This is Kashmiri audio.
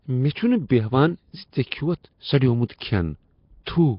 مےٚ چھنہٕ بیہان ز ژےٚ کھیوتھ سڑیومت کھین۔ تھُو!